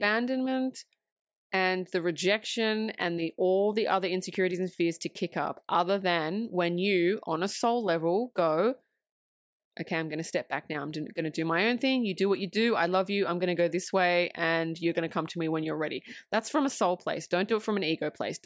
abandonment and the rejection and the all the other insecurities and fears to kick up other than when you on a soul level go okay, I'm going to step back now. I'm going to do my own thing. You do what you do. I love you. I'm going to go this way and you're going to come to me when you're ready. That's from a soul place. Don't do it from an ego place.